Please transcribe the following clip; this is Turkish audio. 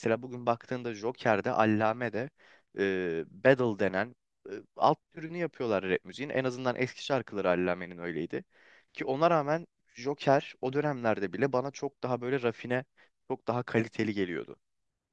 Mesela bugün baktığında Joker'de, Allame'de e, battle denen e, alt türünü yapıyorlar rap müziğin. En azından eski şarkıları Allame'nin öyleydi. Ki ona rağmen Joker o dönemlerde bile bana çok daha böyle rafine, çok daha kaliteli geliyordu.